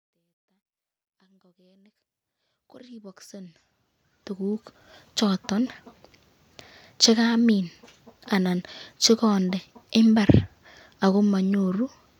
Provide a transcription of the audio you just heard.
teta ak ingokenik ,koriboksen tukuk choton chekamin anan chekande imbar akomanyoru